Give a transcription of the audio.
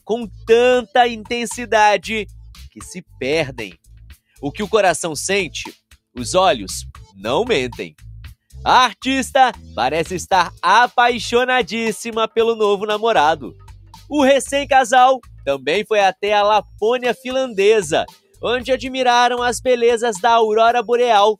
com tanta intensidade que se perdem. O que o coração sente, os olhos não mentem. A artista parece estar apaixonadíssima pelo novo namorado. O recém-casal também foi até a Lapônia finlandesa, onde admiraram as belezas da aurora boreal